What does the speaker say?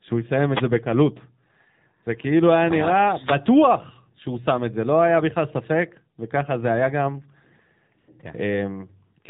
שהוא יסיים את זה בקלות. זה כאילו היה ממש. נראה בטוח שהוא שם את זה, לא היה בכלל ספק, וככה זה היה גם. כן. אמ,